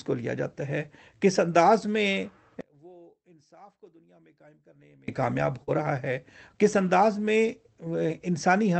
کو لیا جاتا ہے کس انداز میں وہ انصاف کو دنیا میں قائم کرنے میں کامیاب ہو رہا ہے کس انداز میں انسانی